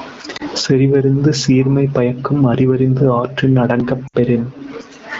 செறிவறிந்து சீர்மை பயக்கும் அறிவறிந்து ஆற்றின் அடங்கப் பெறின்